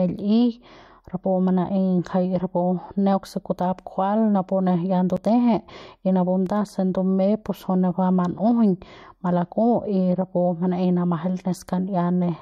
l'i rapu manaei ngjai rapu neuk se kutap kuaja'al napu ne ya nduteje y napu nda se ndume pus jui ne ba man'ujuiñ malaku y rapu manei namajail ne skan'ia